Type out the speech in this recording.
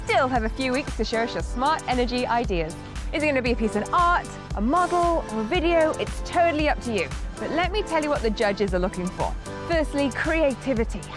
still have a few weeks to share your smart energy ideas. Is it going to be a piece of art, a model or a video? It's totally up to you. But let me tell you what the judges are looking for. Firstly, creativity.